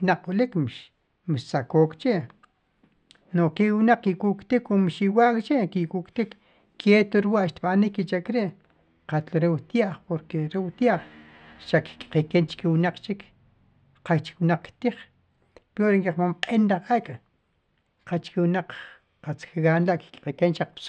kknaq k'olik mix mixtzakook chi' nuke wnaq ki' kuktik wu mixi'wa' k'chi ki' kuktik ketlo ri wa' xb'anik ki cha'kri qatlore' wu tia'j porque re wu tia'j xaq kk'qeken chki wanq chik qach wnaq ktij pior ri eqmon laj q'en laj ak' qach ke wnaq katz kgaan la' kk'qeken xaq